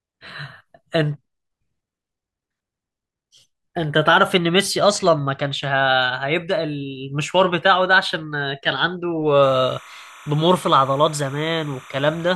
انت انت تعرف ان ميسي اصلا ما كانش ه... هيبدأ المشوار بتاعه ده عشان كان عنده آه، ضمور في العضلات زمان والكلام ده